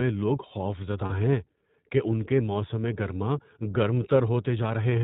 میں لوگ خوفزدہ ہیں کہ ان کے موسم گرما گرم تر ہوتے جا رہے